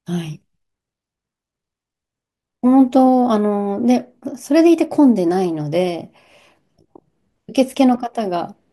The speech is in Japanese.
はい。本当、あの、で、それでいて混んでないので、受付の方が、